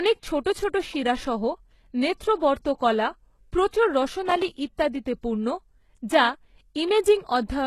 অনেক ছোট ছোট শিরা সহ নেত্রবর্ত্মকলা প্রচুর রসনালী ইত্যাদিতে পূর্ণ, যা ইমেজিং অধ্যয়নের